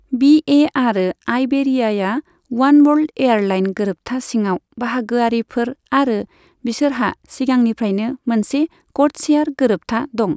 बी A आरो आइबेरियाया Oneworld airline गोरोबथा सिङाव बाहागोआरिफोर आरो बिसोरहा सिगांनिफ्रायनो मोनसे क'डशेयार गोरोबथा दं।